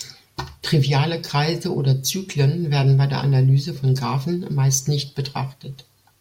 Triviale Kreise oder Zyklen werden bei der Analyse von Graphen meist nicht betrachtet.